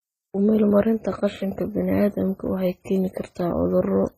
Ku meel marinta qashinka bini'aadamka waxay keeni kartaa cuduro.